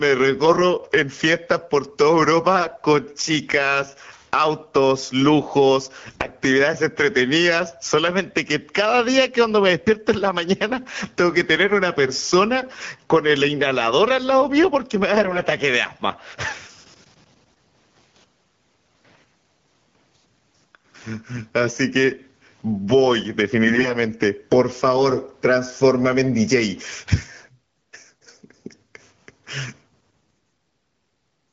me recorro en fiestas por toda Europa con chicas, autos, lujos, actividades entretenidas. Solamente que cada día que cuando me despierto en la mañana tengo que tener una persona con el inhalador al lado mío porque me va a dar un ataque de asma. Así que voy, definitivamente. Por favor, transfórmame en DJ.